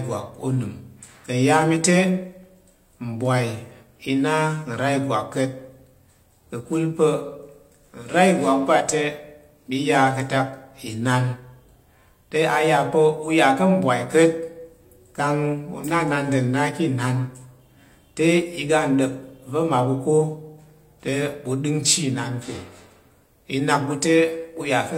gwala unəm kang ya mi te mbwai ina ura igwak ka̱t kakul pa̱ ura ìgwak pa̱ te i ya ka atak inan yap nya ka̱ mbwai ka̱t kung inan dem na ka̱ inan te aga dap va mmaɓu ko te ɓu ɗinchi inan ko inak ɓu te ɓu ya ka̱